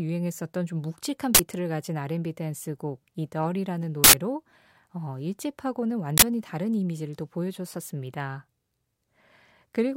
유행했었던 좀 묵직한 비트를 가진 R&B 댄스곡 이 널이라는 노래로 어, 일집하고는 완전히 다른 이미지를 또 보여줬었습니다. 그리고